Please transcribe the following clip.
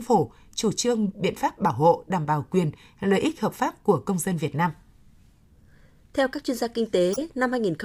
phủ chủ trương biện pháp bảo hộ đảm bảo quyền lợi ích hợp pháp của công dân Việt Nam. Theo các chuyên gia kinh tế, năm